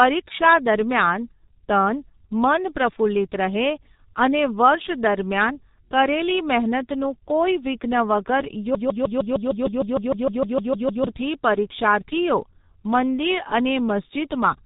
પરીક્ષા દરમિયાન, તન, મન પ્રફુલ્લિત રહે, અને વર્ષ દરમિયાન કરેલી મહેનતનું કોઇ વિઘ્ન વગર હેતુથી પરીક્ષાર્થીઓ, મંદિર અને મસ્જિદમાં,